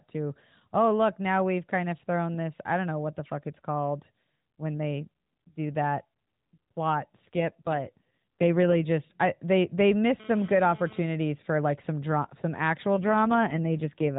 to oh look now we've kind of thrown this i don't know what the fuck it's called when they do that plot skip but they really just I, they they missed some good opportunities for like some dra- some actual drama and they just gave